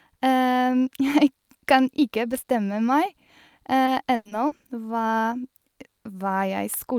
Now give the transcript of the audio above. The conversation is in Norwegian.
Jeg kan ikke bestemme meg ennå hva hva jeg skulle